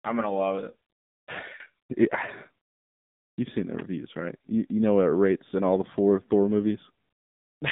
I'm gonna love it. yeah. You've seen the reviews, right? You you know it rates in all the four Thor movies.